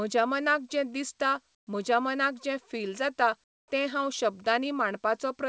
म्हज्या मनाक जें दिसता, म्हज्या मनाक जें फील जाता, तें हांव शब्दांनी मांडपाचो